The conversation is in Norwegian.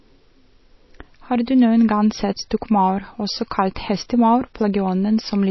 Har du noen gang sett stokkmaur , også kalt hestemaur, plageånden som